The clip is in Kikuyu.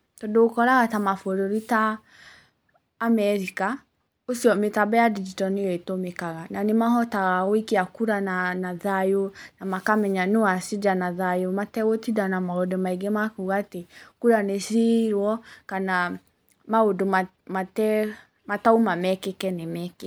Tondũ ũkoraga ta mabũrũri ta America ũcio mĩtambo ya ndigito nĩyo ĩtũmĩkaga na nĩ mahotaga gũikia kura na thayũ, na makamenya nũ wacinda na thayũ. Mategũtinda na maũndũ maingĩ ma kuuga atĩ kura nĩ ciirwo kana maũndũ matauma mekĩke nĩ mekĩ...